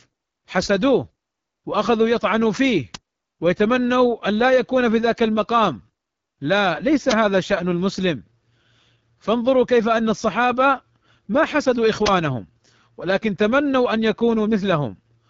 حسدوه واخذوا يطعنوا فيه ويتمنوا ان لا يكون في ذاك المقام لا ليس هذا شان المسلم فانظروا كيف ان الصحابه ما حسدوا اخوانهم ولكن تمنوا ان يكونوا مثلهم